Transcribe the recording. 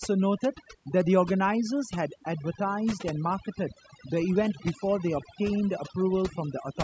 noted that the organisers had advertised and marketed the event before they obtained approval from the